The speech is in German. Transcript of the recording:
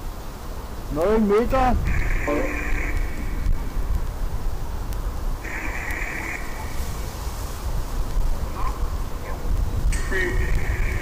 Neun Meter.